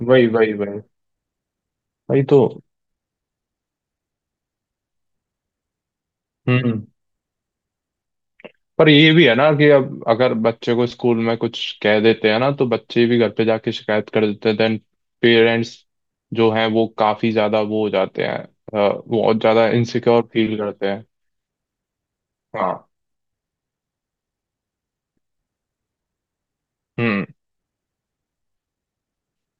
वही वही वही वही तो हम्म पर ये भी है ना कि अब अगर बच्चे को स्कूल में कुछ कह देते हैं ना तो बच्चे भी घर पे जाके शिकायत कर देते हैं देन पेरेंट्स जो हैं वो काफी ज्यादा वो हो जाते हैं अ, बहुत ज्यादा इनसिक्योर फील करते हैं हाँ हम्म